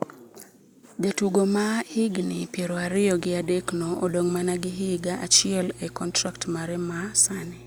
Jatugo ma ja higni piero ariyo gi adekno odong’ mana gi higa achiel e kontrak mare ma sani.